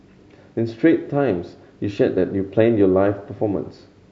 in Strait Times you shared that you planned your life performance